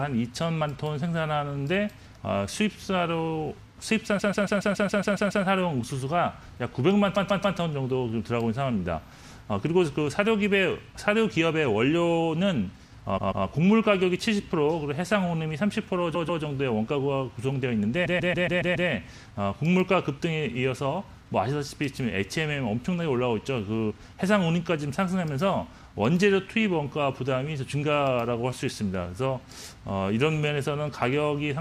한 2천만 톤 생산하는데 어, 수입 사료 수입산 사료용 옥수수가 약 900만 톤 정도 지금 들어가고 있는 상황입니다. 어, 그리고 그 사료 기업의 사료 기업의 원료는 어, 곡물 가격이 70% 그리고 해상 혼름이 30% 정도의 원가가 구성되어 있는데 어, 곡물가 급등에 이어서 뭐 아시다시피 지금 HMM 엄청나게 올라오고 있죠. 그 해상 온임까지 상승하면서 원재료 투입 원가 부담이 증가라고 할 수 있습니다. 그래서 어, 이런 면에서는 가격이